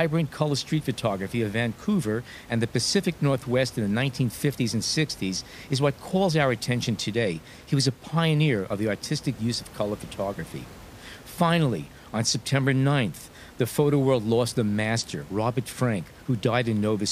vibrant color street photography of Vancouver and the Pacific Northwest in the 1950s and 60s is what calls our attention today. He was a pioneer of the artistic use of color photography. Finally, on September 9th, the photo world lost the master, Robert Frank, who died in Nova